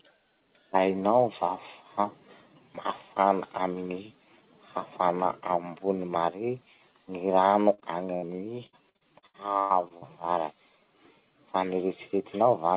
Hainao va fa mafana amin'ny hafanà ambony mare gny rano any amin'ny haavo avaratsy? Fa nieritseretinao va